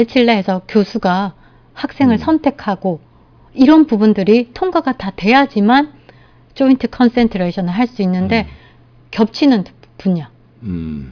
가르칠래 해서 교수가 학생을 음. 선택하고 이런 부분들이 통과가 다 돼야지만 조인트 컨센트레이션을 할 수 있는데 음. 겹치는 분야, 음.